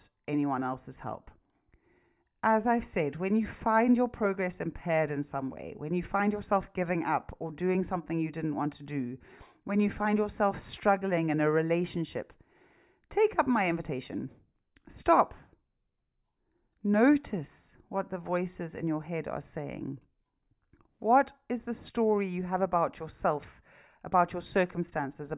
anyone else's help. As I've said, when you find your progress impaired in some way, when you find yourself giving up or doing something you didn't want to do, when you find yourself struggling in a relationship, take up my invitation. Stop. Notice what the voices in your head are saying. What is the story you have about yourself, about your circumstances,